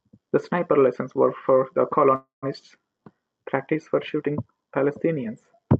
The sniper lessons were for the colonists, practice for shooting Palestinians.